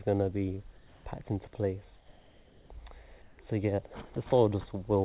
going to be packed into place. So yeah, the soil just will